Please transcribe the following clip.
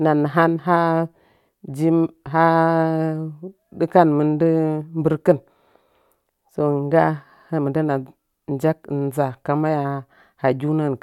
hɨna nahan ha dzi ha dɨkan min ndɨ mbɨnkɨn so ngga mɨndən na nja ma ka maya lageunəngdakɨn